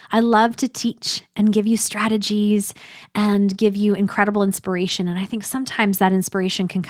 I love to teach and give you strategies and give you incredible inspiration. And I think sometimes that inspiration can